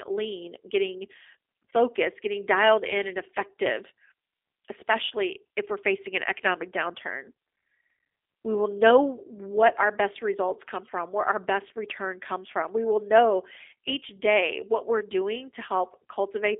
lean, getting focused, getting dialed in and effective, especially if we're facing an economic downturn. We will know what our best results come from, where our best return comes from. We will know each day what we're doing to help cultivate